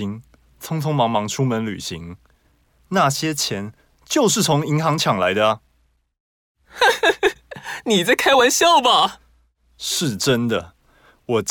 金，匆匆忙忙出门旅行？那些钱就是从银行抢来的啊！你在开玩笑吧？是真的。我